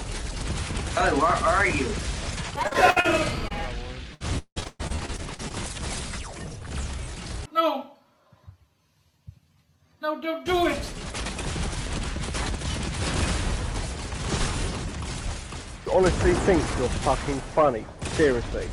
Hey, where are you? No! No, don't do it! honestly think you're fucking funny. Seriously.